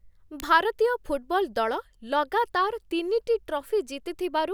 ଭାରତୀୟ ଫୁଟବଲ୍ ଦଳ ଲଗାତାର ତିନିଟି ଟ୍ରଫି ଜିତିଥିବାରୁ